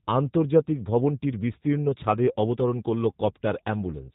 আন্তর্জাতিক ভবনটির বিস্তীর্ণ ছাদে অবতরণ করল কপ্টার অ্যাম্বুল্যান্স